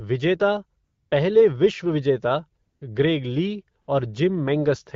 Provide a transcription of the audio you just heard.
विजेता, पहले "विश्व विजेता", ग्रेग ली और जिम मेंगस